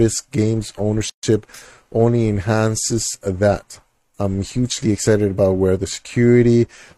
Nordisk Games ownership only enhances that. I'm hugely excited about where the security